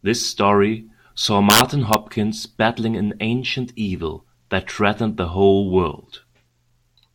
This story saw Martin Hopkins battling an ancient evil that threatened the whole world.